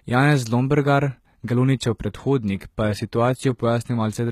Janez Lombergar, Galuničev predhodnik, pa je situacijo pojasnil malce